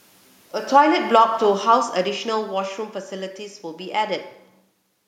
a toilet block to house additional washroom facilities will be added